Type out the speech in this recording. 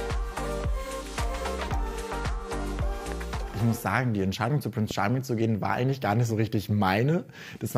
ich muss sagen, die Entscheidung zu Prince Charming zu gehen, war eigentlich gar nicht so richtig meine. Das